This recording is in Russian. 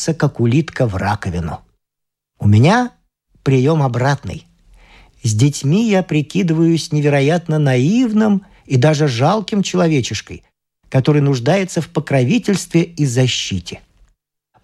как улитка в раковину. У меня прием обратный. С детьми я прикидываюсь невероятно наивным и даже жалким человечешкой, который нуждается в покровительстве и защите.